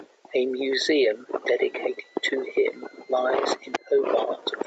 A museum dedicated to him lies in Hobart,